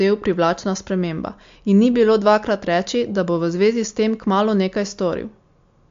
zdel privlačna sprememba, in ni bilo dvakrat reči, da bo v zvezi s tem kmalu nekaj storil.